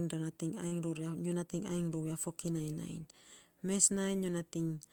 te natiny ainy ror ya nyo nating ainy rou tana fokinai nainy. Mes nainy nyo natinng